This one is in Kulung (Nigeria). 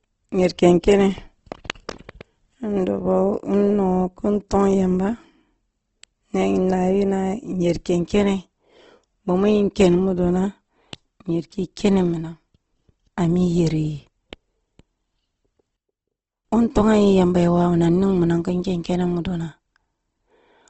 nyar kenkene nan dobo non nogho khin tong yamba nan nnabi ma nyar kenkene, ban mu nken mudo na nyar khi keni minang a mi yereyi, ɓoh ntonghan yi yamba ya wawuna ning minang khin kene mudo na,